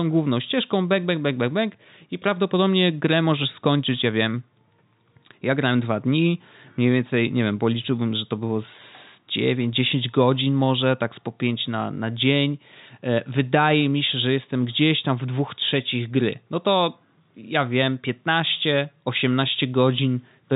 tą główną ścieżką, bang, bang, bang, bang, bang i prawdopodobnie grę możesz skończyć, ja wiem. Ja grałem dwa dni, mniej więcej, nie wiem, policzyłbym, że to było z 9-10 godzin może, tak z po 5 na, na dzień. E, wydaje mi się, że jestem gdzieś tam w dwóch trzecich gry. No to ja wiem, 15-18 godzin to